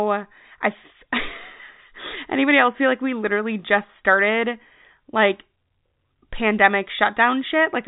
I. F- Anybody else feel like we literally just started like pandemic shutdown shit like